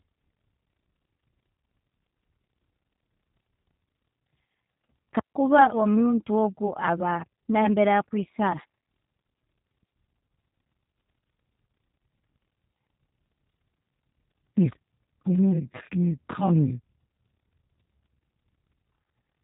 kakuba omuntu ogu aba nambere akwiikara, nibaturekamu,